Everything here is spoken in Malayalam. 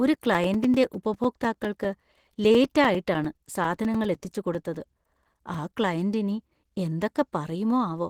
ഒരു ക്ലയന്റിൻ്റെ ഉപഭോക്താക്കൾക്ക് ലേറ്റ് ആയിട്ടാണ് സാധനങ്ങൾ എത്തിച്ചുകൊടുത്തത്; ആ ക്ലയന്റ് ഇനി എന്തൊക്കെ പറയുമോ ആവോ.